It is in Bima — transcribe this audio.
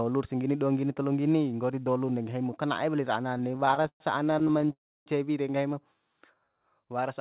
dolur sanggini dua nggini tolu nggini nggori delu de nggahimu ka na'e lir anan de waras anan ma cewi re nggahimu waras